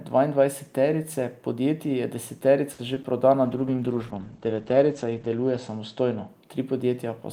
dvaindvajseterice podjetij je deseterica že prodana drugim družbam, deveterica jih deluje samostojno, tri podjetja pa